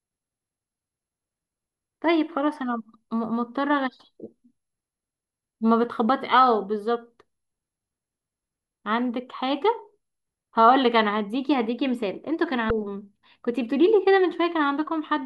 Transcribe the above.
طيب خلاص انا م- مضطرة أغش- ما بتخبطي اه بالظبط عندك حاجة هقول لك انا هديكي هديكي مثال انتوا كان كنتي بتقولي لي كده من شوية كان عندكم حد